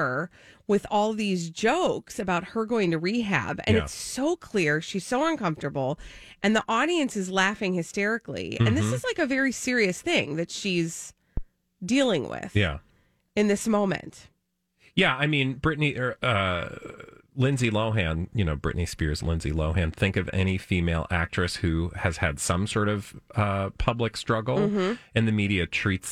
her with all these jokes about her going to rehab and yeah. it's so clear she's so uncomfortable and the audience is laughing hysterically mm-hmm. and this mm-hmm. is like a very serious thing that she's dealing with yeah in this moment yeah i mean britney er, uh Lindsay Lohan, you know, Britney Spears, Lindsay Lohan, think of any female actress who has had some sort of uh, public struggle, mm-hmm. and the media treats